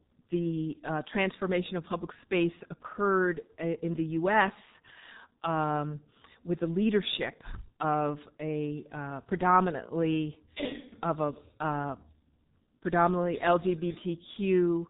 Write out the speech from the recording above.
the uh, transformation of public space occurred uh, in the US um, with the leadership of a uh, predominantly of a uh, predominantly LGBTQ